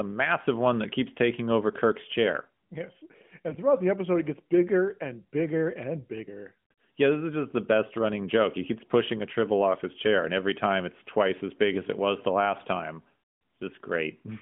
the massive one that keeps taking over Kirk's chair. Yes. And throughout the episode, it gets bigger and bigger and bigger. Yeah, this is just the best running joke. He keeps pushing a tribble off his chair, and every time it's twice as big as it was the last time. It's just great.